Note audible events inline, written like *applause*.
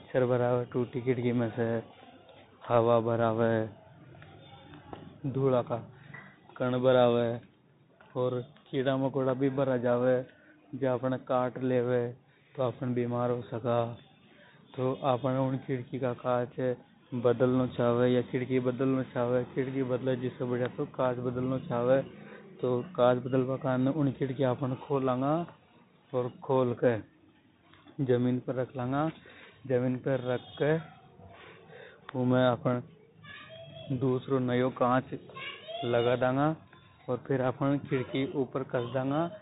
मच्छर भरावे, हवा भरावे, धुला का कण भरावे। अर कीड़ा मकोड़ा भी भरा जावे के आपन ये काट लेवे। तो आपन बीमार हो सका, तो आपहने ऊ खिड़की को कांच ये सुधारनी चावे। *noise* *unintelligible* ओर खोल के जमीन पे रख लांगा। *noise* जमीन पे रख के उमें दूसरों कांच बदल डांगा, अर फेर आपन ऊ खिड़की ये कस डांगा।